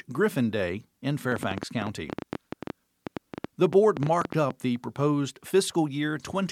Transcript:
Griffin Day in Fairfax County. The board marked up the proposed fiscal year